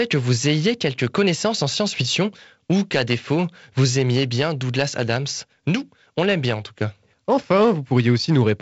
est que vous ayez quelques connaissances en science-fiction, ou qu'à défaut, vous aimiez bien Douglas Adams, nous, on l'aime bien en tout cas. Enfin, vous pourriez aussi nous